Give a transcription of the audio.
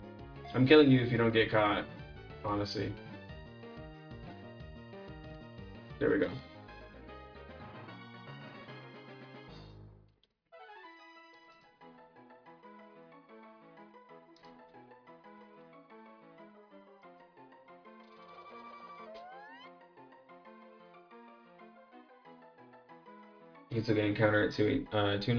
I'm killing you if you don't get caught, honestly. There we go. You can still the encounter at two, uh,